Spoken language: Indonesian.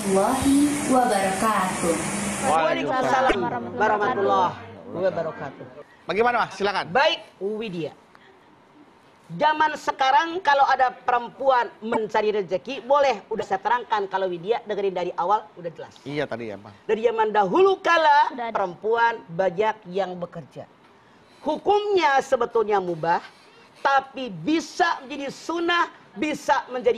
warahmatullahi wabarakatuh. Waalaikumsalam warahmatullahi wabarakatuh. Bagaimana, Mas? Silakan. Baik, Widya. Zaman sekarang kalau ada perempuan mencari rezeki, boleh udah saya terangkan kalau Widya dengerin dari awal udah jelas. Iya tadi ya, Pak. Dari zaman dahulu kala perempuan banyak yang bekerja. Hukumnya sebetulnya mubah, tapi bisa jadi sunnah bisa menjadi